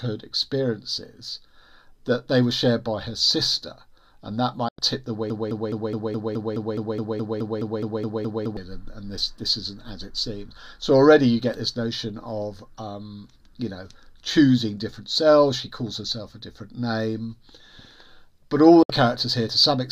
experiences, that they were shared by her sister and that might tip the wink and, and this this isn't as it seems so already you get this notion of um, you know choosing different cells she calls herself a different name but all characters here to some